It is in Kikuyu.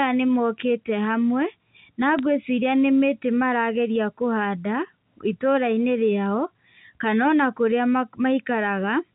aya nĩmokĩte hamwe, na ngciria nĩ mĩtĩ marageria kũhanda, itũra-inĩ rĩao kana ona kũrĩa maikaraga.